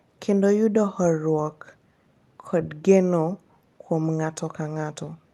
Kendo yud horuok kod geno kuom ng’ato ka ng’ato.